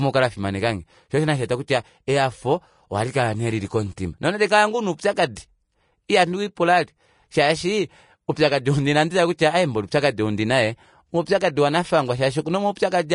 okukala afimanekange shoo osho nee hashi eta kutya ehafo ohali kala nee lili komutima nande kala ngoo una oupyakadi ihandi wiipula vali shaashi oupyakadi oundina ohandi tale kutya mboli oupyakadi wanafangwa shaashi okuna omaupyakadi